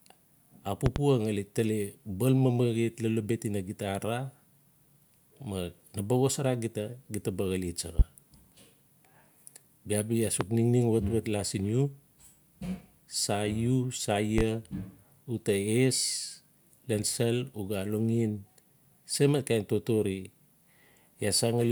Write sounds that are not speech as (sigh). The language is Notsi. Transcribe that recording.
a pupua ngali tali ba mamaet lolobet ina gita arara. Ma naba xosara gita-gita ba xale tsaxa. (noise) bia bi iaa suk ningning watwat la sin iu, sa iu? Sa ia? Uta es lan sel u ga alongmen se mat kain totore, ia san ngali